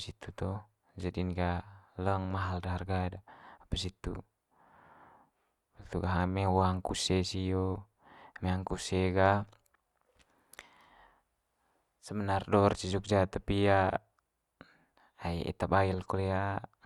situ to, jadi'n gah leng mahal de harga'd apa situ. eme hang kuse sio eme hang kuse ga sebenar do'r ce jogja tapi hae eta bael kole